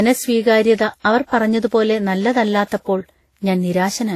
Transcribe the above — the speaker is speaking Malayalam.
ജനസ്വീകാര്യത അവർ പറഞ്ഞതുപോലെ നല്ലതല്ലാത്തപ്പോൾ ഞാൻ നിരാശനായി.